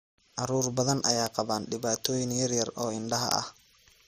Carruur badan ayaa qaba dhibaatooyin yaryar oo indhaha ah.